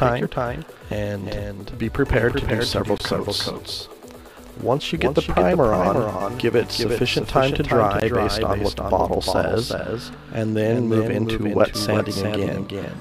take your time and be prepared to do several coats. Once you get the primer on, give it sufficient time to dry based on what the bottle says, and then move into wet sanding again.